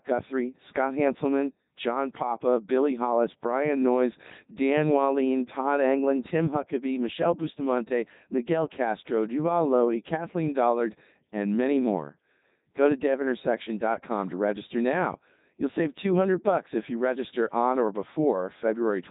Guthrie, Scott Hanselman, John Papa, Billy Hollis, Brian Noyes, Dan Wahlin, Todd Anglin, Tim Huckaby, Michelle Bustamante, Miguel Castro, Juval Lowy, Kathleen Dollard, and many more. Go to devintersection.com to register now. You'll save 200 bucks if you register on or before February